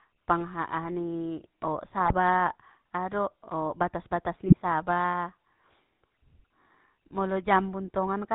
pangha aha ni saba aha do o batas batas ni saba molo jambu ntongan